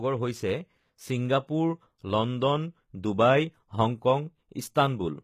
হৈছে Singapore London Dubai Hong Kong Istanbul